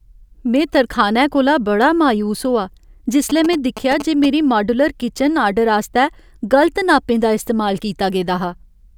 में तरखाने कोला बड़ा मायूस होआ जिसलै में दिक्खेआ जे मेरी माड्यूलर किचन आर्डर आस्तै गलत नापें दा इस्तेमाल कीता गेदा हा ।